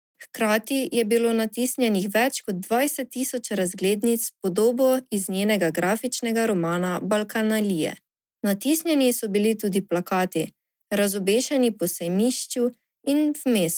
Hkrati je bilo natisnjenih več kot dvajset tisoč razglednic s podobo iz njenega grafičnega romana Balkanalije, natisnjeni so bili tudi plakati, razobešeni po sejmišču in v